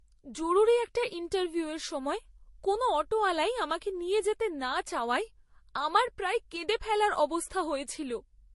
জরুরি একটা ইন্টারভিউয়ের সময় কোনও অটোওয়ালাই আমাকে নিয়ে যেতে না চাওয়ায় আমার প্রায় কেঁদে ফেলার অবস্থা হয়েছিল।